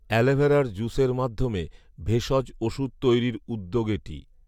আ্যলোভেরার জুসের মাধ্যমে ভেষজ ওষুধ তৈরির উদ্যোগ এটি৷